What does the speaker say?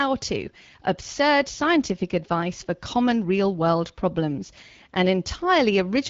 To Absurd Scientific Advice for Common Real World Problems, an entirely original